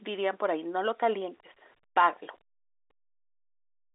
dirían por ahí, no lo calientes, págalo.